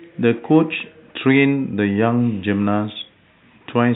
the coach trained the young gymnast twice